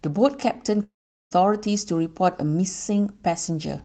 the boat captain authorities to report a missing passenger